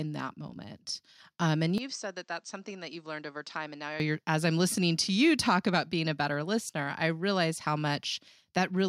that moment. Um, and you've said that that's something that you've learned over time. And now, you're, as I'm listening to you talk about being a better listener, I realize how much that really